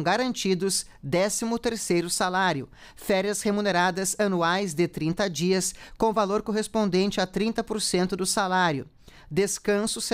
garantidos 13º salário, férias remuneradas anuais de 30 dias, com valor correspondente a 30% do salário, descanso